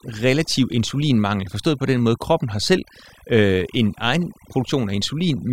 relativ insulinmangel, forstået på den måde, kroppen har selv øh, en egen produktion af insulin,